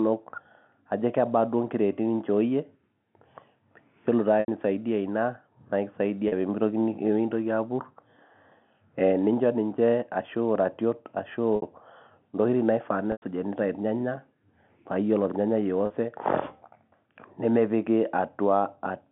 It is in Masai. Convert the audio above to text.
inonok ,ajo kebaa duo nkreti nichooyie, kelotu ake nisaidia ina nakisaidia pemintoki pemitokini apur ,e nicho ninche e ashu ratiot ashu ntokitin naifaa peesuj enenya na iyolo ornyanyai oioze, nemepiki atua atua